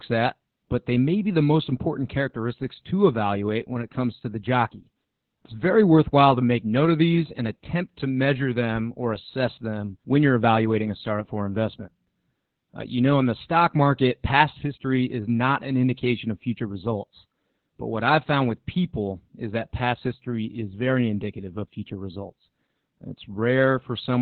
at, but they may be the most important characteristics to evaluate when it comes to the jockey. It's very worthwhile to make note of these and attempt to measure them or assess them when you're evaluating a startup for investment. Uh, you know, in the stock market, past history is not an indication of future results. But what I've found with people is that past history is very indicative of future results. It's rare for someone